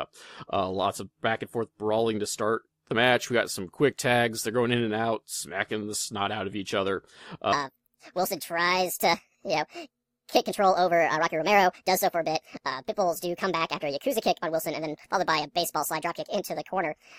Uh, lots of back and forth brawling to start the match. We got some quick tags. They're going in and out, smacking the snot out of each other. Uh, Wilson tries to you know, Kick control over uh, Rocky Romero, does so for a bit. Uh, Bipples do come back after a Yakuza kick on Wilson, and then followed by a baseball slide drop kick into the corner.